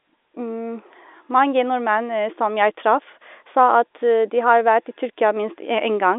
Mange nordmenn som jeg traff, sa at de har vært i Tyrkia minst e én gang.